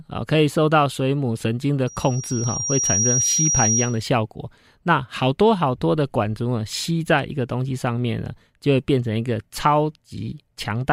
啊，可以受到水母神经的控制，哈，会产生吸盘一样的效果。那好多好多的管足呢，吸在一个东西上面呢，就会变成一个超级强